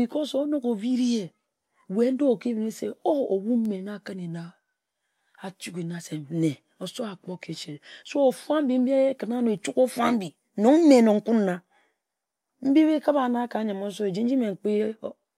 onok obiri ye, we ndoo okibiri se o, obu mme na akǝnne na a chukghi na mme nne asowo akpor ka echi erreh so ofu am bi ekǝn-na nor echugha ofu ambi nong me yor nkuna mbi mbi keb-ba-na ka nyiam oso, eji mme nkpi